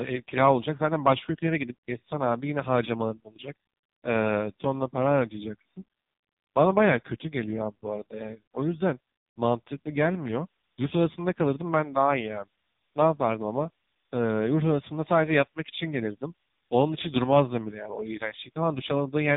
ev kira olacak. Zaten başka ülkelere gidip gezsen abi yine harcamaların olacak. Eee, tonla para harcayacaksın. Bana bayağı kötü geliyor abi bu arada yani. O yüzden mantıklı gelmiyor. Yurt odasında kalırdım ben daha iyi abi. Ne yapardım ama? Eee yurt odasında sadece yatmak için gelirdim. Onun için durmazdım bile yani o iğrençlikte falan. Duş alamadığın yerler